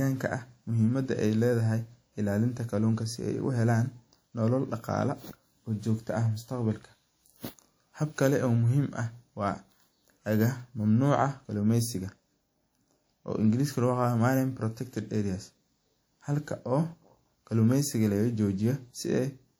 deganka ah, muxiimada ay ledaha ilalinta kalunta si ay uhelan nolol daqala oo jogto ah mustaqbalka, habkale oo muxiim ah wa ama mamnuc ah kalumeysiga, oo english loguyagano protected areas halka oo kalumeysiga lagajojiyo si u